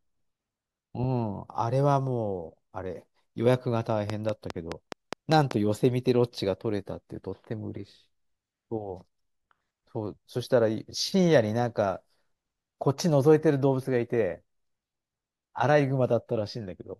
うん、あれはもう、あれ、予約が大変だったけど、なんと寄せ見てロッチが取れたってとっても嬉しい。そう、そう、そしたらい深夜になんか、こっち覗いてる動物がいて、アライグマだったらしいんだけど、